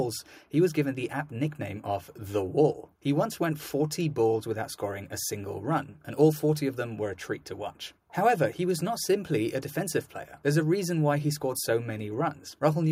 balls, he was given the apt nickname of The Wall. He once went 40 balls without scoring a single run, and all 40 of them were a treat to watch. However, he was not simply a defensive player. There's a reason why he scored so many runs. Rahul knew